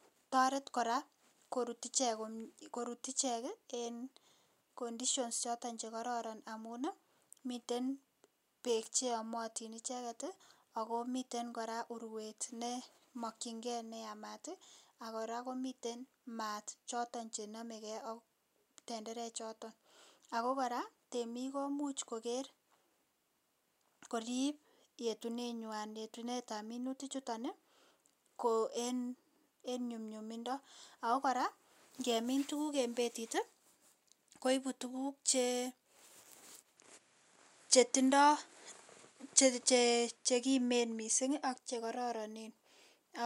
tareti koraa korut iche komie en condition choton Che koron amun miten bek cheyomotin icheket ako miten koraa urwet nemakinigei neyamat akoraa komiten mat choton chenamegei AK tenderek Chiton ako koraa temik komuch Koger koribyetunenywan ab minutik chuton ko en nyumnyumindo koraa ngemin tuguk en betit. Koibu tuguk Che tindoi anan chekimen ako koroiton mising